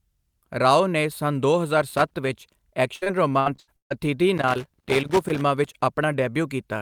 ਰਾਓ ਨੇ ਸੰਨ ਦੋ ਹਜ਼ਾਰ ਸੱਤ ਵਿੱਚ ਐਕਸ਼ਨ ਰੋਮਾਂਸ ਅਥਿਧੀ ਨਾਲ ਤੇਲਗੂ ਫ਼ਿਲਮਾਂ ਵਿੱਚ ਆਪਣਾ ਡੈਬਿਊ ਕੀਤਾ।